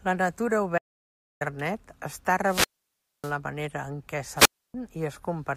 La natura oberta d'Internet està la manera en què i es